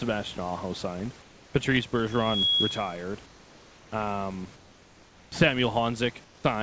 Sebastian Aho signed, Patrice Bergeron retired, um, Samuel Honzek signed.